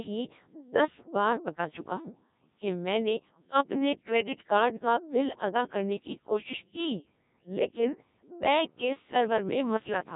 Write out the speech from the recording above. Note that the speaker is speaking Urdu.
ہی دس بار بتا چکا ہوں کہ میں نے اپنے کریڈٹ کارڈ کا بل ادا کرنے کی کوشش کی لیکن بینک کے سرور میں مسئلہ تھا۔